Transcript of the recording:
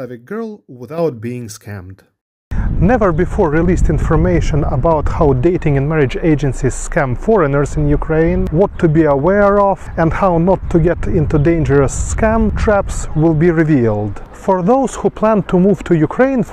Slavic girl without being scammed never before released information about how dating and marriage agencies scam foreigners in Ukraine, what to be aware of and how not to get into dangerous scam traps will be revealed. For those who plan to move to Ukraine for